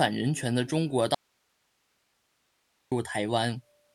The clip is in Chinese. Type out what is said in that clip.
反人权的中国大入台湾。